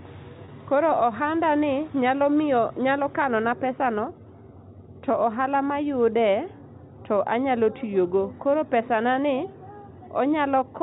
Koro ohandani nyalo miyo nyalo kano na pesano to ohala mayude to anyalo tiyogo. Koro pesanani onyalo